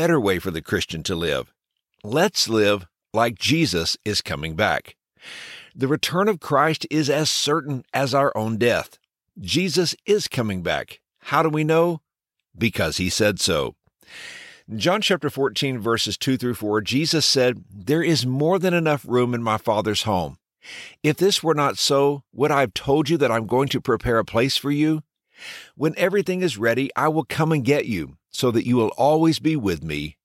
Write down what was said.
better way for the Christian to live. Let's live like Jesus is coming back. The return of Christ is as certain as our own death. Jesus is coming back. How do we know? Because he said so. In John chapter 14, verses 2 through 4, Jesus said, There is more than enough room in my Father's home. If this were not so, would I have told you that I'm going to prepare a place for you? When everything is ready, I will come and get you so that you will always be with me